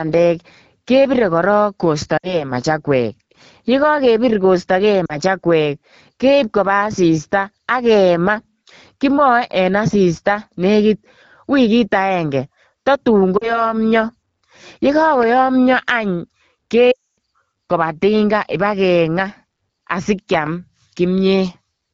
bandek kebire korok kostoke machakwek, ye kakebir kostoke machakwek, keib koba asista ak kema, kimoe en asista nekit wikit akenge tatun koyomnyo, ye kakoyomnyo any keib koba tinga ibakenga asikiam kimiet.